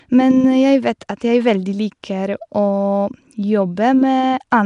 Men jeg vet at jeg veldig liker å jobbe med